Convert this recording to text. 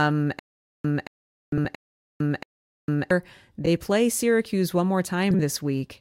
Um, kicker: they play Syracuse one more time this week,